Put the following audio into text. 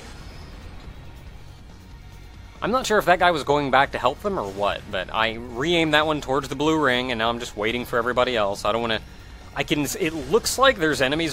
I'm not sure if that guy was going back to help them or what, but I re-aimed that one towards the blue ring, and now I'm just waiting for everybody else. I don't want to... I can... It looks like there's enemies